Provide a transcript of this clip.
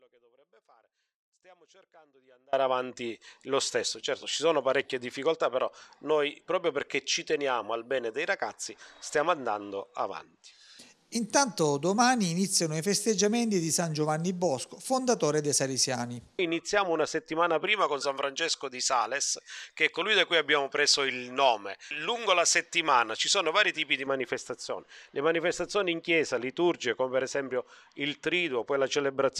andare avanti lo stesso. Certo, ci sono parecchie difficoltà, però noi proprio perché ci teniamo al bene dei ragazzi stiamo andando avanti. Intanto domani iniziano i festeggiamenti di San Giovanni Bosco, fondatore dei Salesiani. Iniziamo una settimana prima con San Francesco di Sales, che è colui da cui abbiamo preso il nome. Lungo la settimana ci sono vari tipi di manifestazioni. Le manifestazioni in chiesa, liturgie, come per esempio il triduo, poi la celebrazione